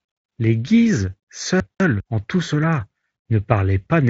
Les Guises, seuls, en tout cela, ne parlaient pas